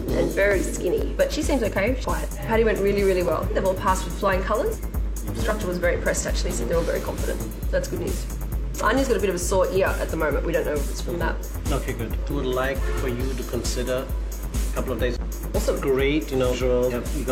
and very skinny, but she seems okay. She's quiet. PADI went really, really well. They've all passed with flying colours. Structure was very impressed actually, so they were very confident. So that's good news. Anya's got a bit of a sore ear at the moment. We don't know if it's from that. Okay, good. would like for you to consider a couple of days Awesome. Great, you know, visual. You go